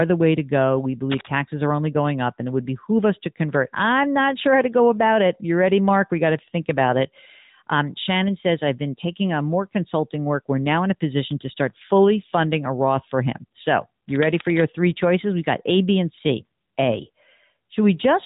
the way to go. We believe taxes are only going up, and it would behoove us to convert. I'm not sure how to go about it. You ready, Mark? We got to think about it. Um, Shannon says, I've been taking on more consulting work. We're now in a position to start fully funding a Roth for him. So, you ready for your three choices? We've got A, B, and C. A, should we just